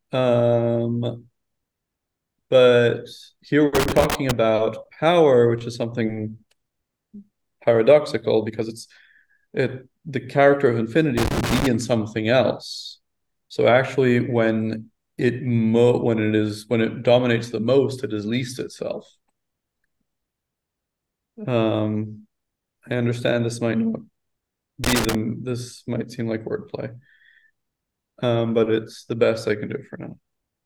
Um, but here we're talking about power, which is something paradoxical because it's it the character of infinity is to be in something else. So actually, when it mo- when it is when it dominates the most, it is least itself. Um, I understand this might not mm-hmm. be the this might seem like wordplay, um, but it's the best I can do for now.